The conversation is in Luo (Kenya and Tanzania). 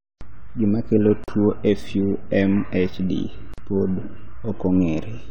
gimakelo tuwo FUMHD pod okong'ere